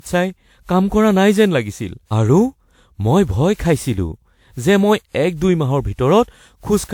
চিকিৎসাই কাম কৰা নাই যেন লাগিছিল আৰু মই ভয় খাইছিলো যে মই ১-২ মাহৰ ভিতৰত খোজ